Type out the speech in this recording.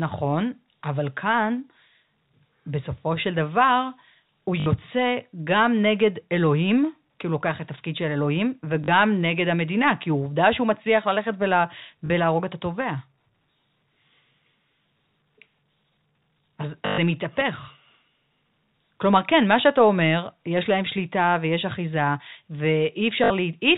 נכון, אבל כאן, בסופו של דבר, הוא יוצא גם נגד אלוהים, כי הוא לוקח את תפקיד של אלוהים, וגם נגד המדינה, כי הוא עובדה שהוא מצליח ללכת ולה, ולהרוג את התובע. אז, זה מתהפך. כלומר, כן, מה שאתה אומר, יש להם שליטה ויש אחיזה, ואי אפשר, לה,